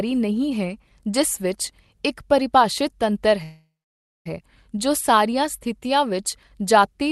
ਨਹੀਂ ਹੈ ਜਿਸ ਵਿੱਚ ਇੱਕ ਪਰਿਭਾਸ਼ਿਤ ਤੰਤਰ ਹੈ ਜੋ ਸਾਰੀਆਂ ਸਥਿਤੀਆਂ ਵਿੱਚ ਜਾਤੀ